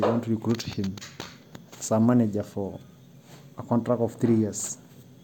enaa ormenejai leina tim tolarin okuni